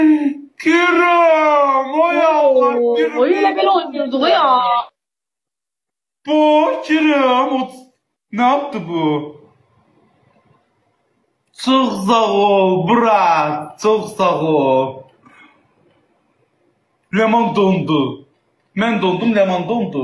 Kiram, oy Allah, kiram. Oy elə belə oynayırdı ya. Bu kiram, ne yaptı bu? Çok sağ ol brat. Çok sağ ol. Leman dondu. Ben dondum Leman dondu.